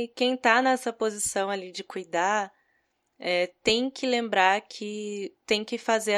quem está nessa posição ali de cuidar. É, tem que lembrar que tem que fazer a